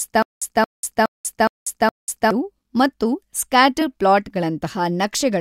ಮತ್ತು ಸ್ಕ್ಯಾಟರ್ ಪ್ಲಾಟ್‌ಗಳಂತಹ ನಕ್ಷೆಗಳನ್ನು